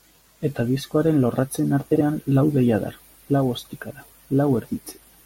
Eta diskoaren lorratzen artean lau deiadar, lau ostikada, lau erditze.